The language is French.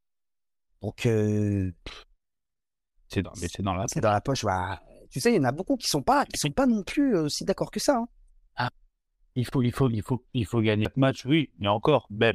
Donc. Euh, c'est dans, mais c'est dans la poche. Dans la poche bah, tu sais, il y en a beaucoup qui ne sont, pas, sont pas non plus euh, aussi d'accord que ça. Hein. Ah, il, faut, il, faut, il, faut, il faut gagner 4 matchs, oui, mais encore, même